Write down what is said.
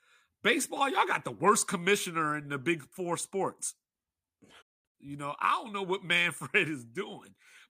baseball, y'all got the worst commissioner in the big four sports. You know, I don't know what Manfred is doing,